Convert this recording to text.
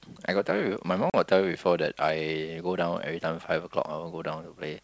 I got tell you my mum got tell you before that I go down every time five o-clock I'll go down to play